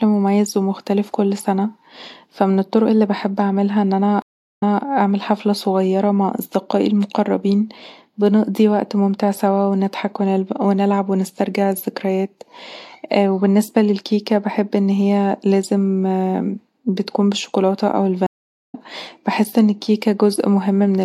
مميز ومختلف كل سنة فمن الطرق اللي بحب أعملها ان انا أعمل حفلة صغيرة مع أصدقائي المقربين. بنقضي وقت ممتع سوا، نضحك ونلعب ونسترجع الذكريات. وبالنسبه للكيكه بحب ان هي لازم بتكون بالشيكولاته او الفانيليا، بحس ان الكيكه جزء مهم من